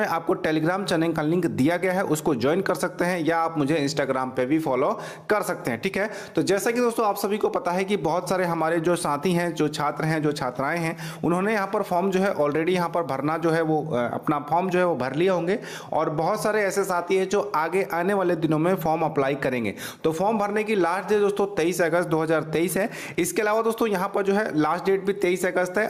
में आपको Telegram channel का लिंक दिया गया है उसको ज्वाइन कर सकते हैं या आप मुझे इंस्टाग्राम पर भी फॉलो कर सकते हैं ठीक है तो जैसा कि दोस्तों आप सभी को पता है कि बहुत सारे हमारे जो साथी हैं जो छात्र हैं जो छात्राएं हैं उन्होंने यहाँ पर फॉर्म जो है ऑलरेडी यहाँ पर भरना जो है वो अपना फॉर्म जो है वो भर लिए होंगे और बहुत सारे ऐसे साथी हैं जो आगे आने वाले दिनों में फॉर्म अप्लाई करेंगे तो फॉर्म भरने की लास्ट डेट दोस्तों तेईस अगस्त दो है इसके अलावा दोस्तों यहाँ पर जो है लास्ट डेट भी तेईस अगस्त है